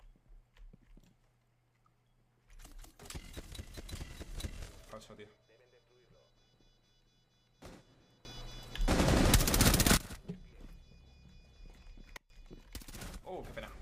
Oh, qué pena.